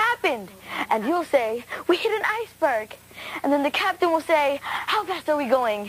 happened? And he'll say, we hit an iceberg. And then the captain will say, how fast are we going?